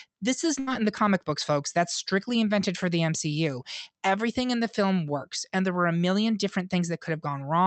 This is not in the comic books, folks. That's strictly invented for the MCU. Everything in the film works, and there were a million different things that could have gone wrong